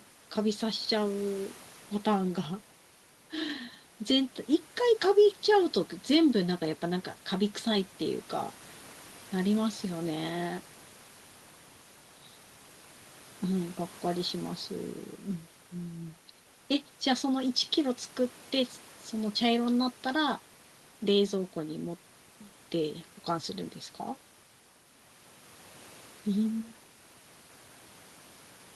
カビさしちゃうパターンが、全体、一回カビちゃうと全部なんかやっぱなんかカビ臭いっていうか、なりますよね。はい、がっかりします。うん、うん。え、じゃあその1キロ作って、その茶色になったら、冷蔵庫に持って保管するんですかうん。